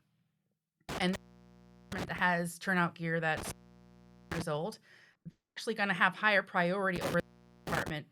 has turnout gear that's old. They're actually going to have higher priority department.